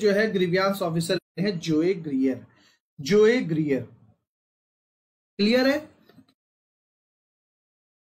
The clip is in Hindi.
जो है ग्रीव्यांश ऑफिसर हैं जोए ग्रियर जोए ग्रियर क्लियर है